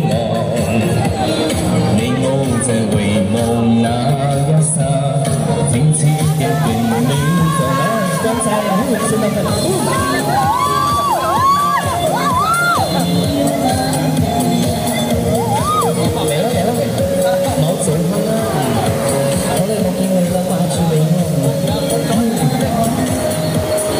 现在。